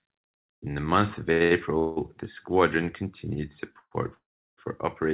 In the month of April the squadron continued support for